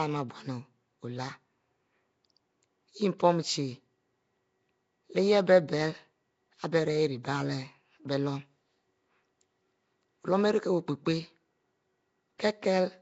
mie bon olieh yah pom chie uh yah biele abie bic rie biele be wuhuom, wuluom ari kie awu picmpie kie-kivh